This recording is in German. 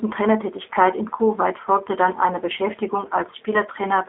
Trainertätigkeit in Kuwait folgte dann eine Beschäftigung als Spielertrainer